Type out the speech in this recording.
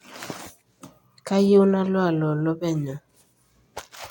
kaiyieu nalo aloloo penyo